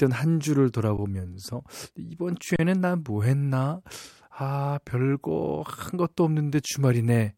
한 주를 돌아보면서 이번 주에는 난 뭐 했나? 아, 별거 한 것도 없는데 주말이네.